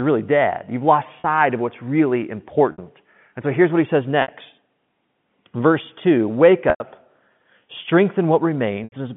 you're really dead. You've lost sight of what's really important. And so here's what he says next. Verse two, wake up, strengthen what remains that is